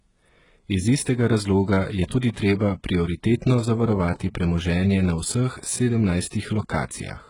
Iz istega razloga je tudi treba prioritetno zavarovati premoženje na vseh sedemnajstih lokacijah.